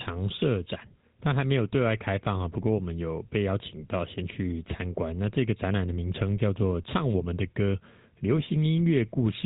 常设展，它还没有对外开放啊。不过我们有被邀请到先去参观。那这个展览的名称叫做《唱我们的歌：流行音乐故事